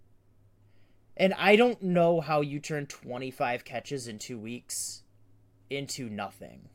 And I don't know how you turn 25 catches in 2 weeks into nothing.